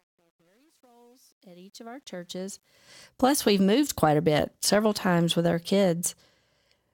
i filled various roles at each of our churches. Plus, we've moved quite a bit, several times with our kids.